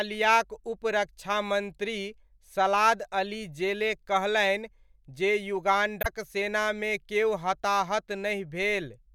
सोमालियाक उप रक्षामन्त्री Salad Ali Jelle कहलनि जे युगाण्डाक सेनामे केओ हताहत नहि भेल।